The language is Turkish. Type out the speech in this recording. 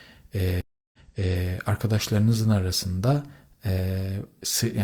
e, arkadaşlarınızın arasında e,